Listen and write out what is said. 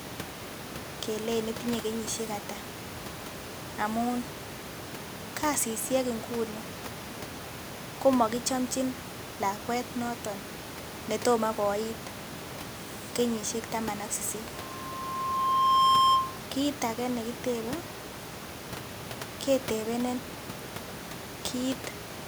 kelechin itinye kenyisiek ata, amun kasisiek inguni komokichomnjin lakwet inguni netomo koiit kenyisiek taman ak sisit, kit age nekitebee ketebenen kit